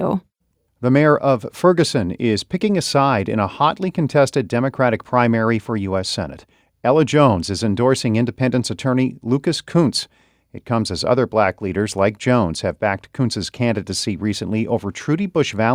The mayor of Ferguson is picking a side in a hotly contested Democratic primary for U.S. Senate. Ella Jones is endorsing independence attorney Lucas Kunce. It comes as other black leaders like Jones have backed Kunce's candidacy recently over Trudy Bush